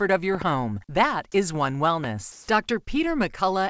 of your home. That is One Wellness. Dr. Peter McCullough